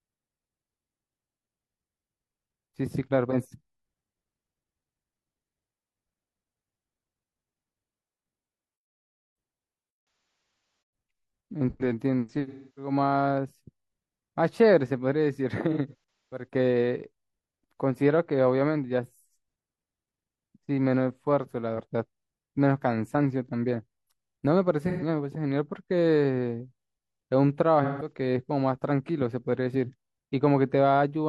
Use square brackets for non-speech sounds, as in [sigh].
sí, sí, claro, ven- ent- entiendo. Sí, más, más chévere, se podría decir. [laughs] Porque considero que obviamente ya es- sí, menos esfuerzo, la verdad. Menos cansancio también. No me parece genial, me parece genial porque es un trabajito que es como más tranquilo, se podría decir. Y como que te va